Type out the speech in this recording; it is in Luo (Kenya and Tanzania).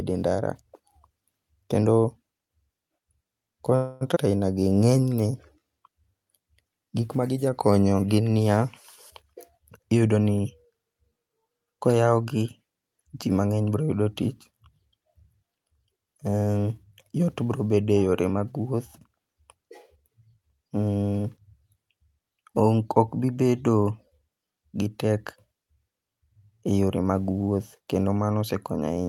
bedo e ndara,. Kendo contracts aina gi ng'enyne gik ma gijakonyo en ni ya, iyudo ni ka oyawgi, ji mang'eny biro yudo tich, yot brobedo e yore mag wuoth, ok bibedo gi pek e yore mag wuoth kendo mano osekonyo ahinya.